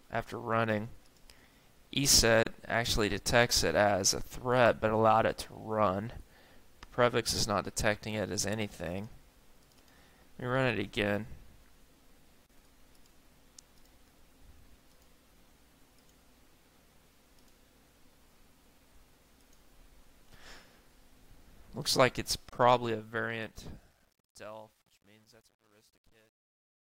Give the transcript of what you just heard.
after running. ESET actually detects it as a threat but allowed it to run. Prevx is not detecting it as anything. Let me run it again. Looks like it's probably a variant Delf, which means that's a heuristic hit